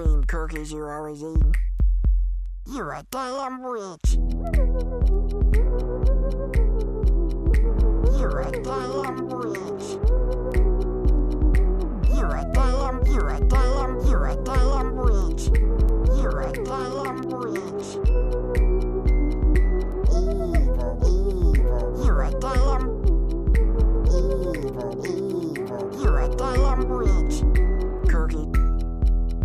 cream cookies you're always eating. You're a damn witch. You're a damn witch. You're a damn, you're a damn, you're a damn witch. You're a damn witch.